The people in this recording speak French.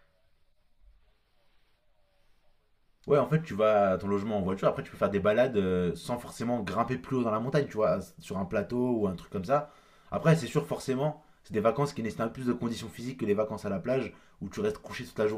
Ouais, en fait tu vas à ton logement en voiture, après tu peux faire des balades euh, sans forcément grimper plus haut dans la montagne, tu vois, sur un plateau ou un truc comme ça. Après c'est sûr forcément, c'est des vacances qui nécessitent un peu plus de conditions physiques que les vacances à la plage où tu restes couché toute la